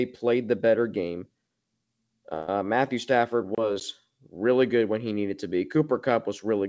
played the better game. Uh, Matthew Stafford was really good when he needed to be. Cooper Kupp was really